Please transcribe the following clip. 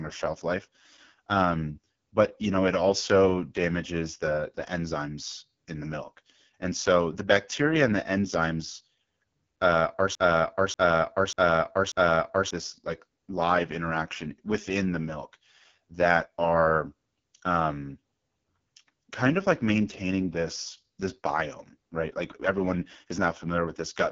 shelf life. Um, but you know it also damages the the enzymes in the milk. And so the bacteria and the enzymes uh, are this like live interaction within the milk that are um, kind of like maintaining this this biome, right? Like everyone is now familiar with this gut